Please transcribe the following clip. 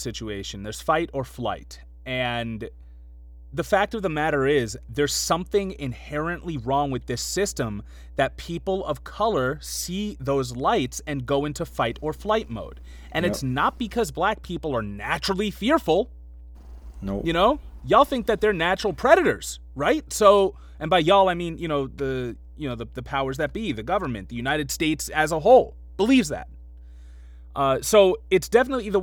situation. There's fight or flight, and the fact of the matter is, there's something inherently wrong with this system that people of color see those lights and go into fight or flight mode. And yep. it's not because black people are naturally fearful. No. Nope. You know, y'all think that they're natural predators, right? So, and by y'all I mean, you know, the you know, the, the powers that be, the government, the United States as a whole believes that. Uh, so it's definitely the